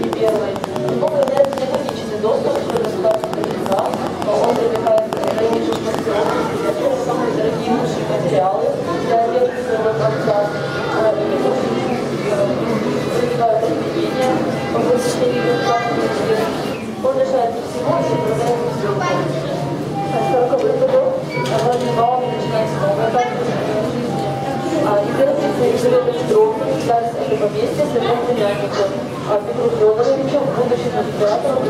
государственном поместье святого племянника, а Петру Федоровича, будущих императором